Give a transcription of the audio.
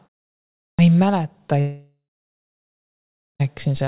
ma ei mäleta rääkisin